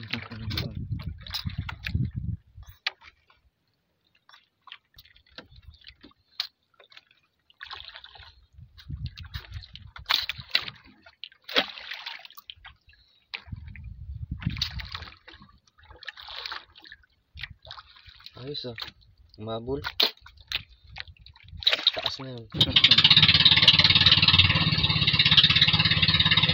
Nalitan ko Ayos ah. Mabul. Taas na yun.